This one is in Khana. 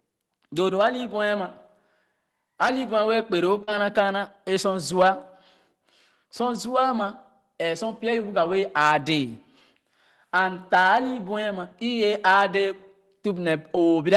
doo doo awi buɛ a ma ahu buɛ wɛɛ kpe loo kaana kaana e sor zua sor zua a ma ɛɛ sor pya u wuga wɛɛ aā dee and taah awi buɛ a ma u ye aa dee tup-ne-oo